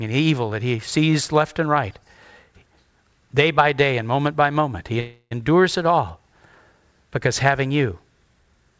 and evil that he sees left and right, day by day and moment by moment. He endures it all because having you